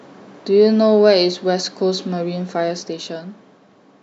Do YOU know Where IS West Coast Marine Fire Station